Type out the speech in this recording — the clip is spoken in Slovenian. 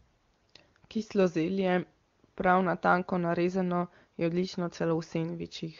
Kislo zelje, prav na tanko narezano, je odlično celo v sendvičih.